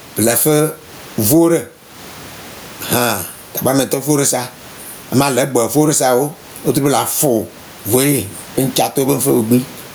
pɨlǝ fɨ voorǝ haŋ takpamɛtǝ voorɨsa amaa lǝ̌ gbǝǝvoorɨsa oo oturu pɨla fʊ. vue pɨŋ cato pɨŋ fɨ pɨ kpi